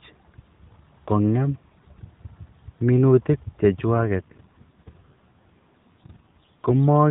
kongeem minutik chechwaget komogere